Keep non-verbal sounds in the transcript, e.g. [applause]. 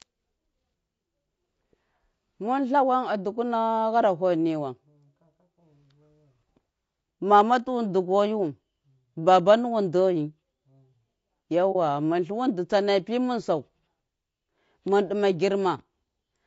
Mɨn tlawan adukuna gharaho niwam [noise] mama tuwɨn du goyiwɨm baba nuwɨn deyi yauwa mɨn tluwɨn dɨ tsana pi mɨn sau mɨn ɗɨma girma